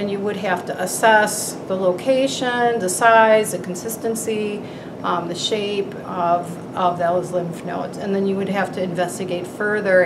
then you would have to assess the location, the size, the consistency, um, the shape of, of those lymph nodes. And then you would have to investigate further